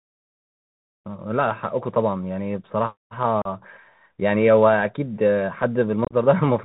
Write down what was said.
آه، لا حقكم طبعا يعني بصراحه يعني هو اكيد آه، حد بالمنظر ده المفروض